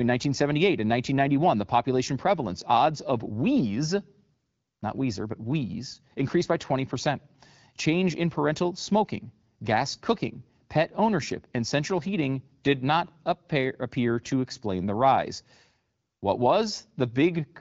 1978 and 1991, the population prevalence odds of wheeze, not wheezer, but wheeze, increased by 20%. Change in parental smoking, gas cooking, pet ownership, and central heating did not appear to explain the rise. What was the big